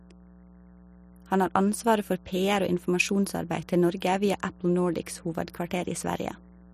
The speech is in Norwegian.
Han har ansvaret for PR- og informasjonsarbeid til Norge via Apple Nordics hovedkvarter i Sverige.